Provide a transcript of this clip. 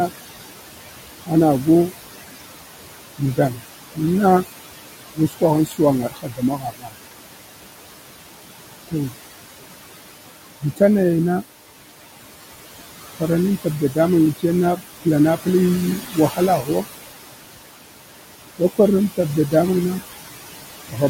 anagu ndanna gu skwaghn swagarha da maghagmak toh vitanayena kwarantab dadamung ankena planapli wahalaghuwo, da kwaranptab dadamung na ghaɓu